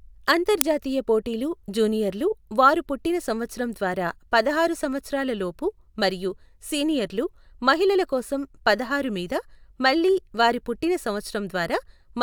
అంతర్జాతీయ పోటీలు, జూనియర్లు, వారి పుట్టిన సంవత్సరం ద్వారా పదహారు సంవత్సరాల లోపు మరియు సీనియర్లు, మహిళల కోసం పదహారు మీద, మళ్ళీ వారి పుట్టిన సంవత్సరం ద్వారా,